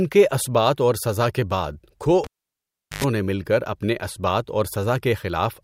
کے اثبات اور سزا کے بعد کھو نے مل کر اپنے اثبات اور سزا کے خلاف